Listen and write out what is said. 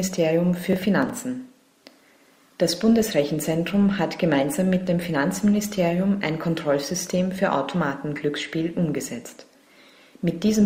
Bundesministerium für Finanzen das Bundesrechenzentrum hat gemeinsam mit dem Finanzministerium ein Kontrollsystem für Automatenglücksspiel umgesetzt. Mit diesem